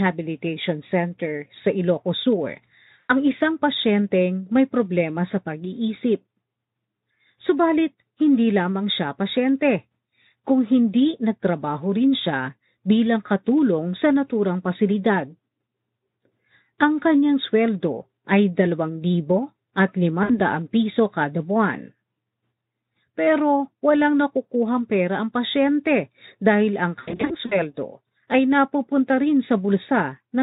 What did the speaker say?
rehabilitation center sa Ilocos Sur ang isang pasyenteng may problema sa pag-iisip. Subalit, hindi lamang siya pasyente, kung hindi nagtrabaho rin siya bilang katulong sa naturang pasilidad. Ang kanyang sweldo ay 2,000 at 500 piso kada buwan pero walang nakukuhang pera ang pasyente dahil ang kanyang sweldo ay napupunta rin sa bulsa ng